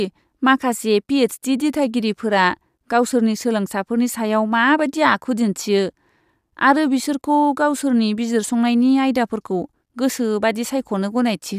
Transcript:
माखासे पि.एइच.डि. दिथागिरिफोरा गावसोरनि सोलोंसाफोरनि सायाव माबायदि आखु दिन्थियो आरो बिसोरखौ गावसोरनि बिजिरसंनायनि आयदाफोरखौ गोसोबायदि सायख'नो गनायथि